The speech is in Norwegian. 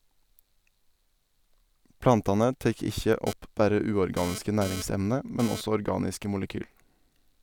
Plantane tek ikkje opp berre uorganiske næringsemne, men også organiske molekyl.